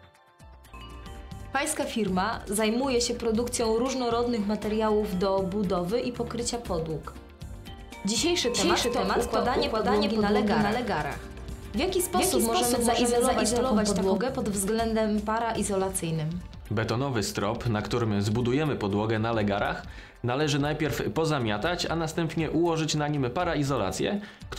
Pańska firma zajmuje się produkcją różnorodnych materiałów do budowy i pokrycia podłóg. Dzisiejszy temat to układanie podłogi na legarach. W jaki sposób możemy zaizolować taką podłogę pod względem paraizolacyjnym? Betonowy strop, na którym zbudujemy podłogę na legarach, należy najpierw pozamiatać, a następnie ułożyć na nim paraizolację,